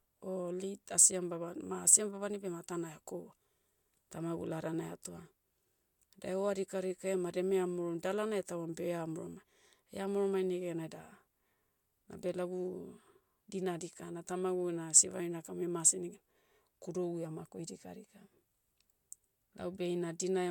O late asiam baban- ma asiam babani beh matana ekoua. Tamagu ladana eatoa. Da ehoa dikadika ema demea maoron dalana etauam beha maoromai. Eha maoromai negena da, nabe lagu, dina dikana tamagu ena sivarai nakam emase negan, kudougu emakoi dikadika. Laube ina dina